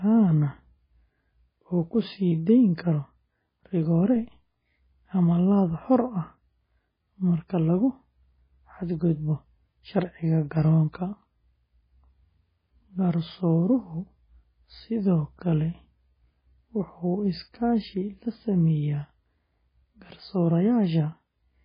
markaana uu ku siideyn karo rigoore ama laad xor ah marka lagu xadgudbo sharciga garoonka. Garsooruhu sidoo kale wuxuu iskaashi la sameeyaa garsoorayaasha